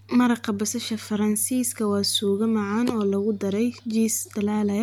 Maraq basasha Faransiiska waa suugo macaan oo lagu daray jiis dhalaalay